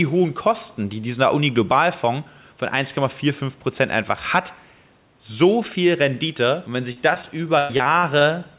hohen Kosten, die dieser Uni-Globalfonds von 1,45% einfach hat, so viel Rendite. Und wenn sich das über Jahre